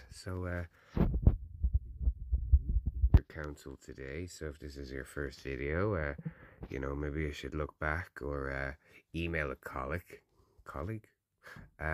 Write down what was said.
So, uh, Council today. So if this is your first video, uh, you know, maybe you should look back or uh, email a colleague, colleague,